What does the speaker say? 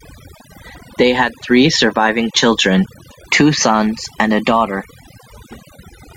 They had three surviving children: two sons and a daughter.